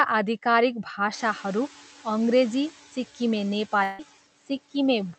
आधिकारिक भाषाहरू अङ्ग्रेजी, सिक्किमे नेपाली, सिक्किमे